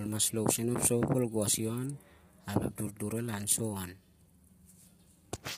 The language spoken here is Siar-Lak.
ol mas lou sen- ep sop ap ol gosi on- ap ep durdur el ansau.